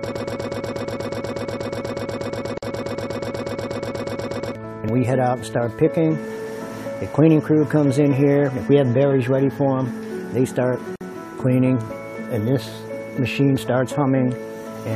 and we head out and start picking. The cleaning crew comes in here. If we have berries ready for them, they start cleaning, and this machine starts humming,